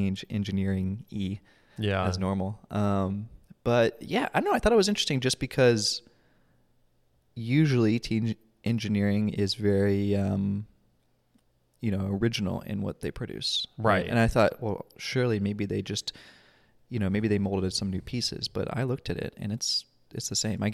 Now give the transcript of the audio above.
teenage engineering e yeah. as normal. Um, but yeah, I don't know. I thought it was interesting just because usually teen engineering is very, um, you know, original in what they produce. Right. And I thought, well, surely maybe they just, you know, maybe they molded some new pieces. But I looked at it and it's it's the same. I